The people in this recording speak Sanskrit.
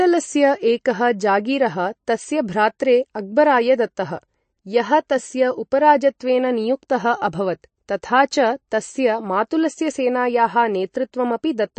हिण्डलस्य एकः जागीरः तस्य भ्रात्रे अक्बराय दत्तः, यः तस्य उपराजत्वेन नियुक्तः अभवत् तथा च तस्य मातुलस्य सेनायाः नेतृत्वम् अपि दत्तम्